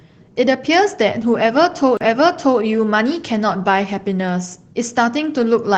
it appears that whoever told you money cannot buy happiness is starting to look